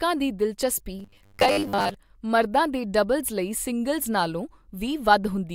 ਦੀ ਦਿਲਚਸਪੀ ਕਈ ਵਾਰ ਮਰਦਾਂ ਦੇ ਡਬਲਜ਼ ਲਈ ਸਿੰਗਲਜ਼ ਨਾਲੋਂ ਵੀ ਵੱਧ ਹੁੰਦੀ